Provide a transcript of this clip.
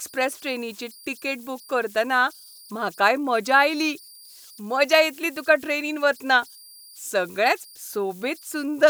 Express" ट्रेनीची ticket book करतना म्हाकाय मजा आयली. मजा येतली तुका ट्रेनीन वतना. सगळेंच सोबीत सुंदर.